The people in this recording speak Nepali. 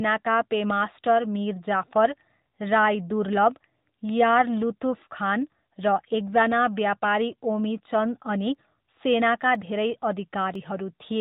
सेनाका पेमास्टर मिर जाफर, राई दुर्लभ, यार लुतुफ खान र एकजना व्यापारी ओमिचन्द अनि सेनाका धेरै अधिकारीहरू थिए।